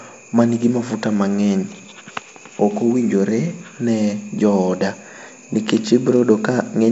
ma ni gi mafuta mangeny ok owinjore ne jo oda nikech i biro yudo ka